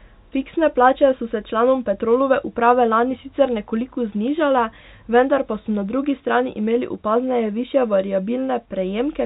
Fiksne plače so se članom Petrolove uprave lani sicer nekoliko znižale, vendar pa so na drugi strani imeli opazneje višje variabilne prejemke,